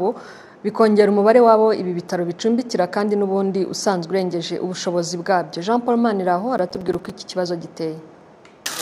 bikongera umubare wabo ibi bitaro bicumbikira kandi n'ubundi usanzwe urengeje ubushobozi bwabyo Jean Paul Maniraho aratubwira uko iki kibazo giteye